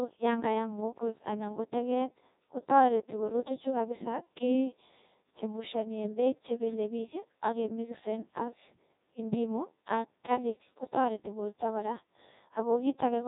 koyon kayaam mokwek anan koteket, kotoreti korotwechu kabisa kichemushoni en beek chebele bik ii ak kemikisen ak indimo ak karlik kotoreti borto koraa, ako kit akee